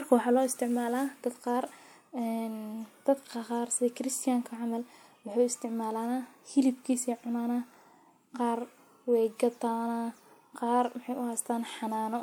waxa lo isticmala kiristanka camal hilibkisa ayey cunana qar wey gatana qar waxee u hastan canan